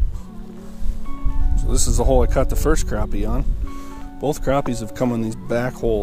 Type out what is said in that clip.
the hole I caught the first crappie on. Both crappies have come in these back holes.